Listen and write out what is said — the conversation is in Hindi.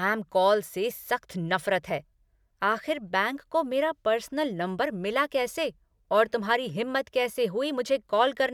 कॉल से सख्त नफरत है। आख़िर बैंक को मेरा पर्सनल नंबर मिला कैसे और तुम्हारी हिम्मत कैसे हुई मुझे कॉल करने